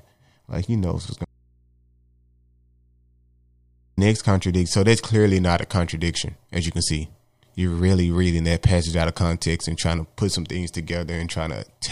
Like he knows what's gonna next contradiction. So that's clearly not a contradiction, as you can see. You're really reading that passage out of context and trying to put some things together and trying to attack